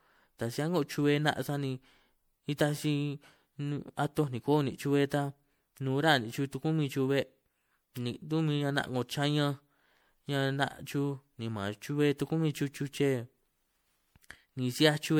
ta si a'ngô chuhue 'na' sani nitaj si atoj nìko nìn' chube tan nun ra nìn' chuj tukumin chuj be', ni run' min 'na' 'ngo chañanj riñan 'na' chuj ni màn chuhue tukumin chuj chuche, ni si 'hiaj chuhue